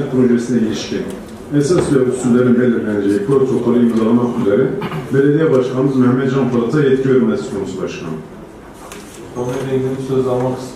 projesine ilişkin esas ve usullerin belirleneceği protokolü imzalamak üzere Belediye Başkanımız Mehmet Can Polat'a yetki vermesi konusu başkanım konuyla ilgili söz almak isteyen